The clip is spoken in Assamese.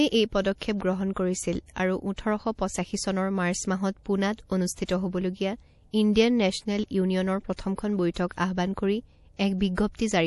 এই পদক্ষেপ গ্ৰহণ কৰিছিল, আৰু ওঠৰ শ পঁচাশী চনৰ মাৰ্চ মাহত পুনাত অনুষ্ঠিত হ'বলগীয়া ইণ্ডিয়ান নেচনেল ইউনিয়নৰ প্ৰথমখন বৈঠক আহ্বান কৰি এক বিজ্ঞপ্তি জাৰি